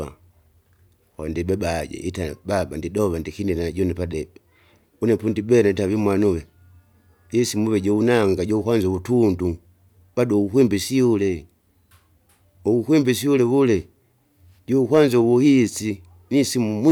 kondibebaje itenga baba ndidove ndikinile najune padebe. Une pondibele ntavi umwana uju, isimu uve jounanga jukwanza uvutundu, bado ukwimba isyule, uvukwimba isyule wule, jukwanza uvuhisi, visimu